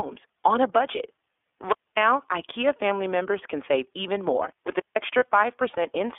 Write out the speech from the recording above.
homes on a budget. Right now, IKEA family members can save even more with extra 5%